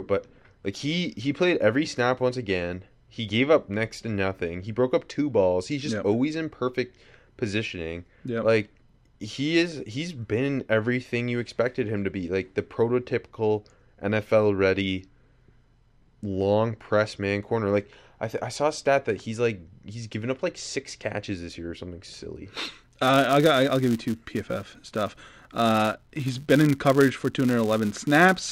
But like he he played every snap once again. He gave up next to nothing. He broke up two balls. He's just yep. always in perfect positioning. Yeah, like he is. He's been everything you expected him to be. Like the prototypical NFL ready long press man corner. Like I th- I saw a stat that he's like he's given up like six catches this year or something silly. Uh, I'll, I'll give you two PFF stuff. Uh, he's been in coverage for 211 snaps.